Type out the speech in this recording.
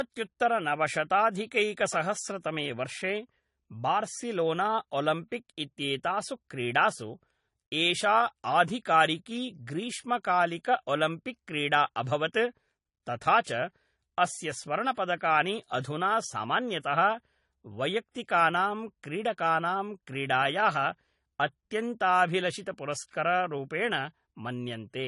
द्विनवत्युत्तनवशताधिकैकसहस्रतमे वर्षे बार्सिलोनाओलिम्पिक्इत्येतासु क्रीडासु एषा आधिकारिकी ग्रीष्मकालिक ऒलम्पिक् क्रीडा अभवत् तथा च अस्य स्वर्णपदकानि अधुना सामान्यतः वैयक्तिकानां क्रीडकानां क्रीडायाः अत्यन्ताभिलषितपुरस्कररूपेण मन्यन्ते।